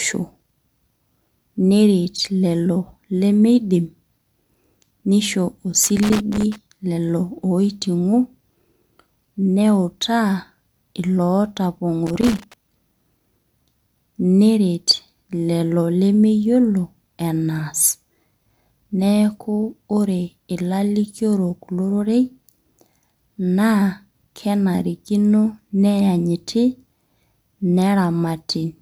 Neret lelo lemeidim, nisho osiligi lelo oiting'o, neutaa ilootapong'ori, neret lelo lemeyiolo enaas. Neeku ore ilalikiorok lororei, naa kenarikino neanyiti, neramati